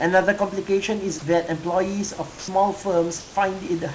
another complication is that employees of small firms find it